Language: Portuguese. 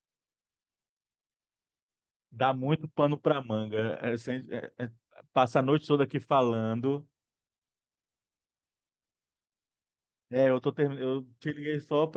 dá muito pano para manga. É, sem- é, é, passa a noite toda aqui falando. É, eu tô termi... eu te liguei só